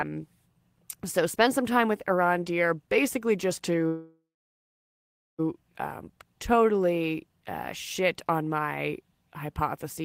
Um, so spend some time with Arondir, basically just to um, totally uh, shit on my hypotheses